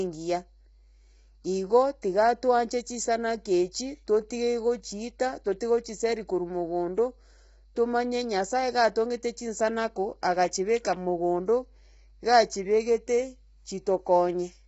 engiya. Igo tiga toanche chisake echi totige gochiita totige gochiseria korwa mogondo tomanye nyasaye gatongete chinsanako agachibeka mogondo iga achibegete chitokonye